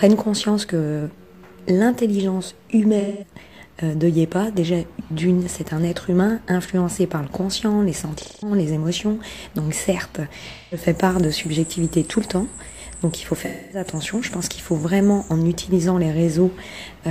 prenne conscience que l'intelligence humaine de Yepa, déjà d'une, c'est un être humain influencé par le conscient, les sentiments, les émotions. Donc certes, fais part de subjectivité tout le temps, donc il faut attention. Je pense qu'il faut vraiment, en utilisant les réseaux,